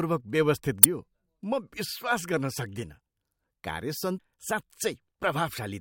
व्यवस्थित थियो म विश्वास गर्न सक्दिनँ! कार्य सन्तुलन साँच्चै प्रभावशाली